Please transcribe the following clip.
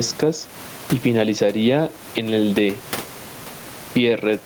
Biescas y finalizaría en el de